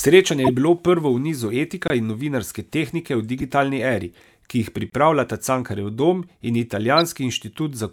Srečanje je bilo prvo v nizu Etika in novinarske tehnike v digitalni eri, ki jih pripravljata Cankarjev dom in Italijanski inštitut za